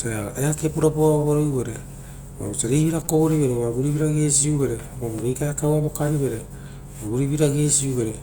vosia eaka puraoro voreuvere, ora vosia reivira kovori vere ra vurivira gesiuvere, o rei kaekae ua vokarivere ra vurivira gesiuvere,